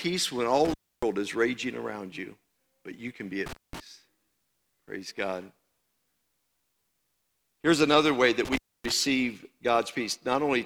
peace when all world is raging around you. But you can be at peace. Praise God. Here's another way that receive God's peace. Not only